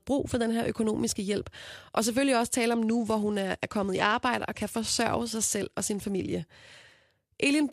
brug for den her økonomiske hjælp. Og selvfølgelig også tale om nu, hvor hun er, er kommet i arbejde og kan forsørge sig selv og sin familie. Elin